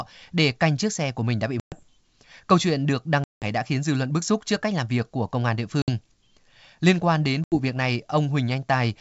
để canh chiếc xe của mình đã bị Câu chuyện được đăng đã khiến dư luận bức xúc trước cách làm việc của công an địa phương. Liên quan đến vụ việc này, ông Huỳnh Anh Tài,